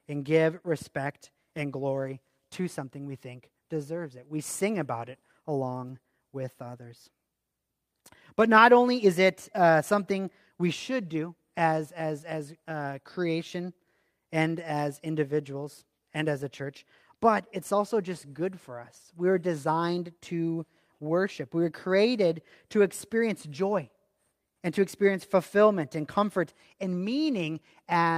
and give respect and glory to something we think deserves it. We sing about it along with others. But not only is it uh, something we should do as, as, as uh, creation and as individuals and as a church, but it's also just good for us. We were designed to worship, we were created to experience joy and to experience fulfillment and comfort and meaning as